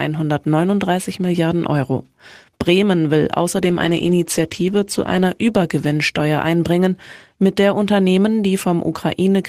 139 Milliarden Euro. Bremen will außerdem eine Initiative zu einer Übergewinnsteuer einbringen, mit der Unternehmen, die vom Ukraine-Krieg